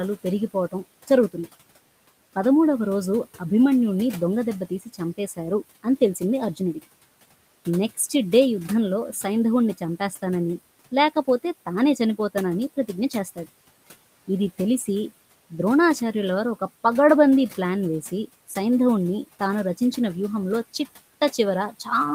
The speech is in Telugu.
పెరిగిపోవటం జరుగుతున్నాయి పదమూడవ రోజు అభిమన్యుణ్ణి దొంగదెబ్బ తీసి చంపేశారు అని తెలిసింది అర్జునుడికి నెక్స్ట్ డే యుద్ధంలో సైంధవుణ్ణి చంపేస్తానని లేకపోతే తానే చనిపోతానని ప్రతిజ్ఞ చేస్తాడు ఇది తెలిసి ద్రోణాచార్యుల వారు ఒక పగడబందీ ప్లాన్ వేసి సైంధవుణ్ణి తాను రచించిన వ్యూహంలో చిట్ చిట్ట చివర